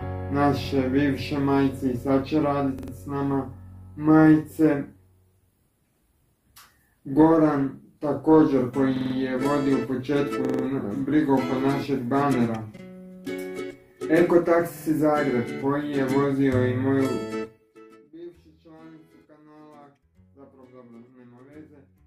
naše bivše majice i sad će raditi s nama majice. Goran također koji je vodio u početku brigo po našeg banera. Eko Taksi Zagreb koji je vozio i moju bivšu članicu kanala, zapravo dobro, nema veze,